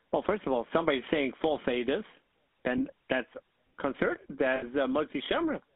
well, first of all, if somebody's saying false edis, then that's considered as uh, moisi shemra.